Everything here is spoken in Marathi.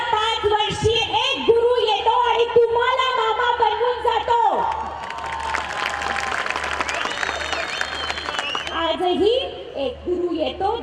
आजही एक गुरु येतो